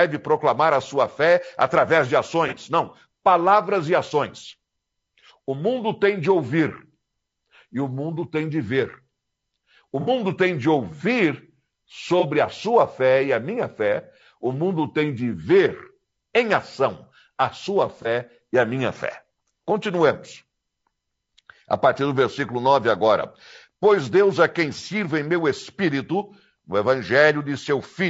deve proclamar a sua fé através de ações. Não, palavras e ações. O mundo tem de ouvir e o mundo tem de ver. O mundo tem de ouvir sobre a sua fé e a minha fé, o mundo tem de ver em ação a sua fé e a minha fé. Continuemos. A partir do versículo 9 agora. Pois Deus a é quem sirvo em meu espírito, no evangelho de seu